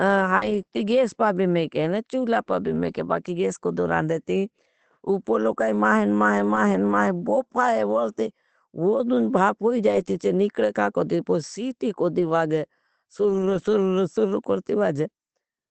हाई ती गेश पाबी मेखे, चूला पाबी मेखे बाकी गेश कोड़ो रान देती, उपोलो काई माहन माहन माहन माहन, बोपाये वलती, वोदुं भापोई जाएथी चे। निक शुरु शुरु शुरु करती बाजे